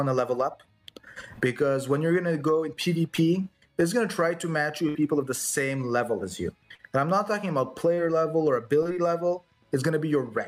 want to level up. Because when you're going to go in PvP, it's going to try to match you with people of the same level as you. And I'm not talking about player level or ability level. It's going to be your